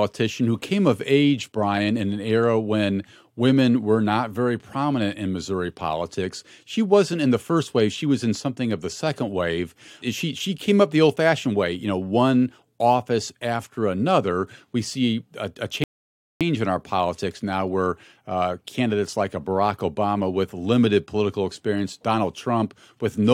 politician who came of age, Brian, in an era when women were not very prominent in Missouri politics. She wasn't in the first wave; she was in something of the second wave. She she came up the old-fashioned way, you know, one office after another. We see a, a change in our politics now where uh, candidates like a Barack Obama with limited political experience, Donald Trump with no